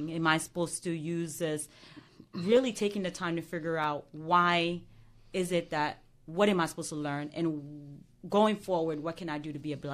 am i supposed to use this really taking the time to figure out why is it that what am I supposed to learn and going forward, what can I do to be a